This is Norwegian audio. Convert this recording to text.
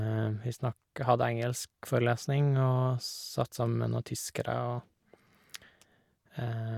Vi snakka hadde engelsk forelesning og satt sammen med noen tyskere og